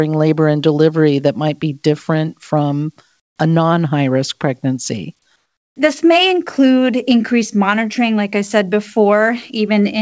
labor and delivery that might be different from a non high risk pregnancy? This may include increased monitoring, like I said before, even in